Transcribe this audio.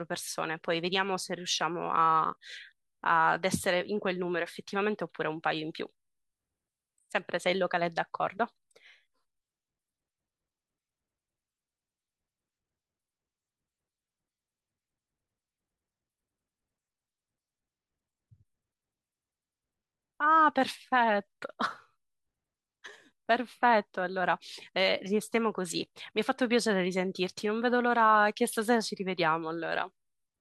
persone, poi vediamo se riusciamo a- ad essere in quel numero effettivamente oppure un paio in più, sempre se il locale è d'accordo. Ah, perfetto, perfetto, allora eh, restiamo così. Mi ha fatto piacere risentirti, non vedo l'ora che stasera ci rivediamo allora.